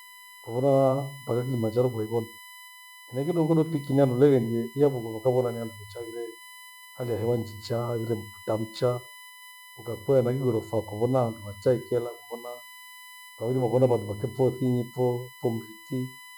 kuvonaa mpaka kilimanjaro kuevona. Henaicho Dongodo piki nihandu leghenjie iha vughonu nikavona nihandu hecha heghire. Hali ya hewa njicha, hengire mkitamcha hukakwea nakwi ghorofa ukavona handu hachaikela ukavona kwairima ivona vandu vikimtoethinyi pho pho mriti